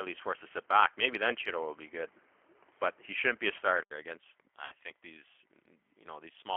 Italy's forced to sit back, maybe then Ciro will be good. But he shouldn't be a starter against. I think these, you know, these smaller